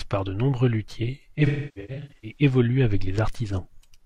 par de nombreux luthiers, évoluèrent et évoluent avec les artisans.